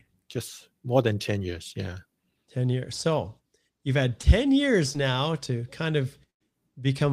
just more than 10 years, yeah. 10 years. So you've had 10 years now to kind of become